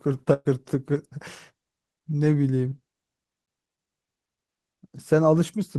takır tukur ne bileyim. Sen alışmışsın